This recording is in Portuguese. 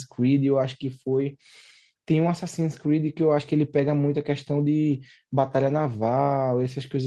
Creed, eu acho que foi. Tem um Assassin's Creed que eu acho que ele pega muito a questão de batalha naval, essas coisas